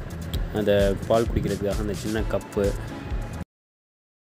அந்த பால் குடிக்கிறதுக்காக அந்த சின்ன கப்பு